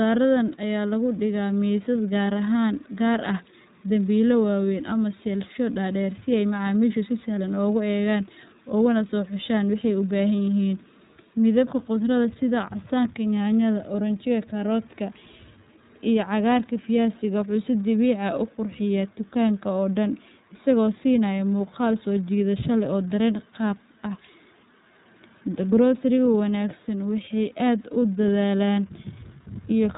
Khudraddan ayaa lagu dhigaa miisas gaar ah, dambiilo waaweyn, ama shelfyo dhaadheer si ay macaamiishu si sahal ah ugu eegaan ugana soo xushaan waxay u baahan yihiin. Midabka khudradda, sida casaanka yaanyada, oranji karootada, iyo cagaarka fiyasiga, wuxuu si dabiici ah u qurxiyaa dukaanka oo dhan, isagoo siinaya muuqaal soo jiidasho leh oo dareen caafimaad qab ah. Groceryyada wanaagsan waxay aad u dadaalaan in